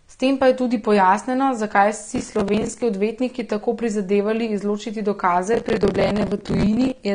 S tem pa je tudi pojasnjeno, zakaj so si slovenski odvetniki tako prizadevali izločiti dokaze, pridobljene v tujini, je